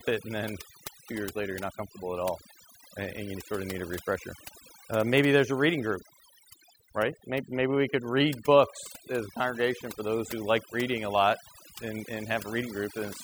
it and then two years later you're not comfortable at all and you sort of need a refresher. Uh, maybe there's a reading group, right? Maybe, we could read books as a congregation for those who like reading a lot and, and have a reading group and